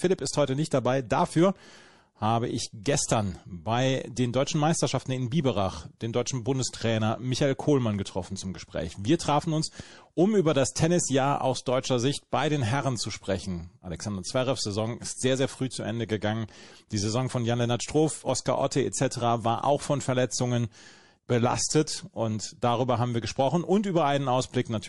Philipp ist heute nicht dabei. Dafür habe ich gestern bei den deutschen Meisterschaften in Biberach den deutschen Bundestrainer Michael Kohlmann getroffen zum Gespräch. Wir trafen uns, um über das Tennisjahr aus deutscher Sicht bei den Herren zu sprechen. Alexander Zverevs Saison ist sehr, sehr früh zu Ende gegangen. Die Saison von Jan-Lennart Stroff, Oskar Otte etc. war auch von Verletzungen belastet und darüber haben wir gesprochen und über einen Ausblick natürlich